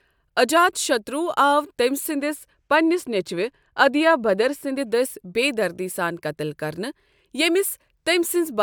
اجات شتروٗ آو تٔمۍ سندِس پنٛنِس نیٚچوِ اُدھیے بھدر سندِ دٔسۍ بےٚ دردی سان قتل كرنہٕ ،ییمِس تٔمۍ سٕنزِ